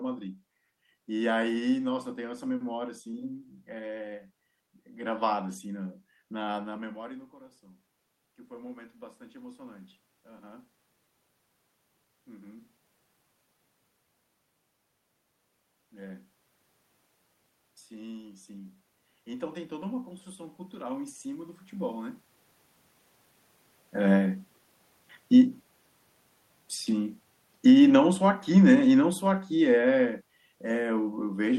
Madrid. E aí, nossa, eu tenho essa memória, assim, é, gravada, assim, na, na, na memória e no coração. Que foi um momento bastante emocionante. Aham, uhum, é. Sim, sim. Então tem toda uma construção cultural em cima do futebol, né? É, e, Sim. E não só aqui, né? E não só aqui, é, é eu, eu vejo